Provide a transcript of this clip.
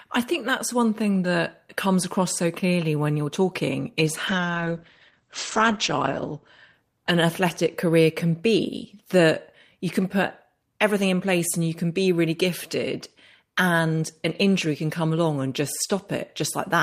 I think that's one thing that comes across so clearly when you're talking is how fragile an athletic career can be that you can put everything in place and you can be really gifted and an injury can come along and just stop it just like that.